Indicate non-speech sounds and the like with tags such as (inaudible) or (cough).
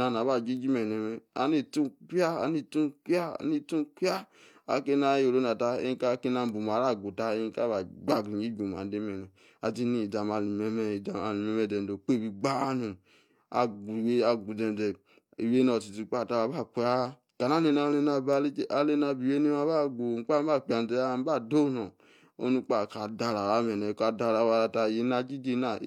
na ba oji-ji, bene mem, ana, itiun, cha, ana ituin, cha, ana, ituin cha, akemi ayo-orona ta keni abuo-maro, agu ta enta, ba, jua-agriya iju-mande, azi-ni, iza mem ali mem, ize-ze okpebi gba, nom, agu-ize-ze, iwi-error tie-kpa chua-kana, (unintelligible) mkpa, mba akwa, seya mba, dowor nor, onu-kpa, ta dare awa, bene ka daret awayata, yie-ye na, ajiji ena